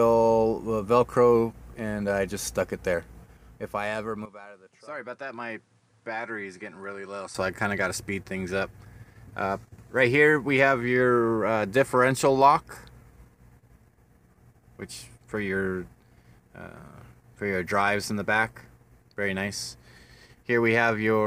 industrial uh, Velcro and I just stuck it there. If I ever move out of the truck. Sorry about that. My battery is getting really low, so I kind of got to speed things up. Uh, right here, we have your uh, differential lock, which for your uh, for your drives in the back, very nice. Here we have